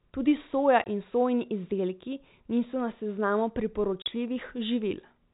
Tudi soja in sojini izdelki niso na seznamu priporočljivih živil.